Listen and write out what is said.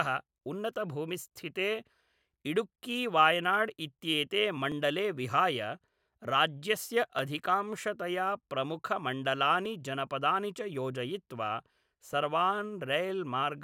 उन्नतभूमिस्थिते इडुक्कीवायनाड् इत्येते मण्डले विहाय, राज्यस्य अधिकांशतया प्रमुखमण्डलानि जनपदानि च योजयित्वा, सर्वान् रैल्मार्गान्